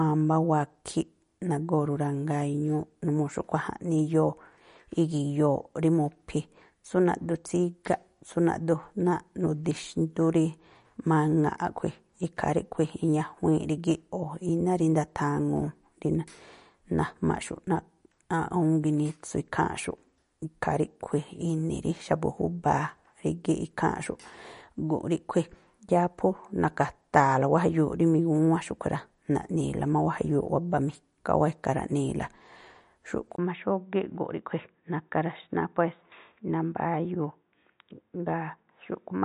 mámbá wakhíꞌ nagóo̱ rurangaa̱ iñúu̱ꞌ, numuu xúꞌkhui̱ jaꞌnii iyoo i̱gi̱yo̱o̱ꞌ rí mu̱phi̱, tsú naꞌdu tsígaꞌ, tsú naꞌdu náa̱ꞌ nudi xndú rí maŋa̱ꞌ a̱ꞌkhui̱. Ikhaa ríꞌkhui̱ iñajuíi̱nꞌ rí gii̱ꞌ. O̱ iná rí ndathaŋuu. Rí najmaꞌxu̱ꞌ náa̱ awúún ginitsu ikháa̱nꞌxu̱ꞌ. Ikhaa ríꞌkhui̱ ini̱ rí xa̱bu̱ júba̱a rígíꞌ ikháa̱nꞌxu̱ꞌ. Gu̱nꞌ ríꞌkhui̱, yáá phú na̱ka̱taa̱la wáa̱ jayuuꞌ rí migúwán xúꞌkhui̱ rá, naꞌni̱i̱la máa̱ jayuuꞌ wabaꞌ mika wáa̱ e̱ka̱ raꞌni̱i̱la. Xúꞌkui̱ má xógíꞌ gu̱nꞌ ríꞌkhui̱, na̱ka̱ rax pues nambáyuu. Jngáa̱ xúꞌkhui̱ má